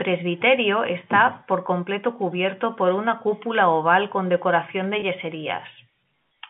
presbiterio esta por completo cubierto por una cúpula oval con decoración de yeserías.